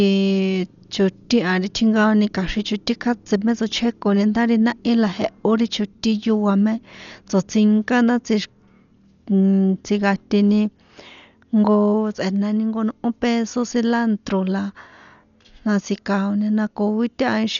chotín a ri tjinkaoni kja̱xin chotín kjátse mé tsochékoni ndá ri náhí la jehó ri chotín yóa mé tsoṭsinká nda tsj tsinkateni jnko tsꞌe̱nani jnko nꞌó peso cilantro la tsji̱kaoni na koi táha ixi